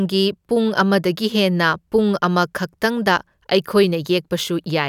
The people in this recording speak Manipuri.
ꯄꯨꯡ ꯑꯃꯗꯒꯤ ꯍꯦꯟꯅ ꯄꯨꯡ ꯑꯃ ꯈꯛꯇꯪꯗ ꯑꯩꯈꯣꯏꯅ ꯌꯦꯛꯄꯁꯨ ꯌꯥꯏ꯫